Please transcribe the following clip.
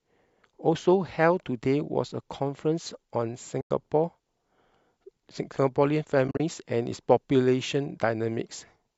also held today was a conference on Singapor Singaporean families and its population dynamics